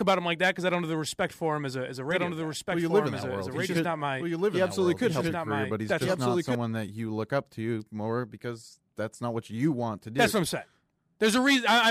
about him like that because I don't have the respect for him as a as a radio guy. Well, you live in that world. It's he just could, not my. He absolutely could help your career, but he's just what, not someone that you look up to more because that's not what you want to do. That's what I'm saying. There's a reason I,